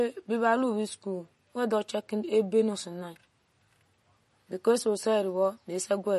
buwaluvschool weducheckebenasina because asoyero